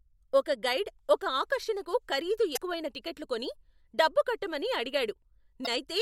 ఒక గైడ్ ఒక ఆకర్షణకు ఖరీదు ఎక్కువైన టిక్కెట్లు కొని, డబ్బు కట్టమని అడిగాడు. నేనైతే